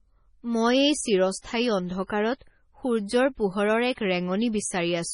মই এই চিৰস্থায়ী অন্ধকাৰত সূৰ্য্যৰ পোহৰৰ এক ৰেঙনি বিচাৰি